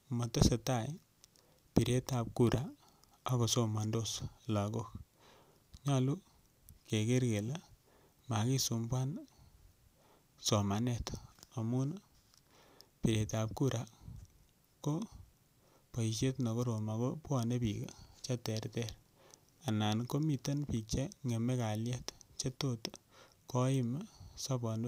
ma tese tai piretap kura ak kosomandos lagok. Nyalu keker kele makisumbuan somanet amun piretap kura ko poishet ne korom ako pwane piik che terter anan komiten piik che ng'emen kalyet che tot koim sapanwek